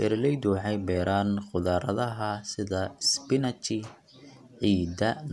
Beeralaydu waxay beeraan khudradaha sida spinachi ciidda